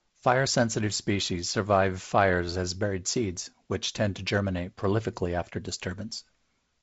Fire-sensitive species survive fires as buried seeds, which tend to germinate prolifically after disturbance.